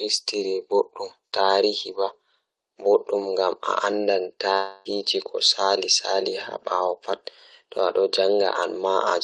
study history sabu ɓe waawi njifti ko ɓe njifti hoore rewɓe ngal History waawi hokkude sabu njangol fiyaangu ngal e